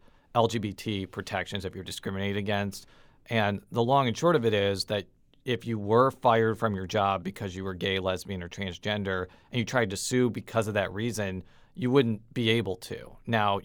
LGBT protections if you're discriminated against. And the long and short of it is that if you were fired from your job because you were gay, lesbian, or transgender, and you tried to sue because of that reason, you wouldn't be able to. Now,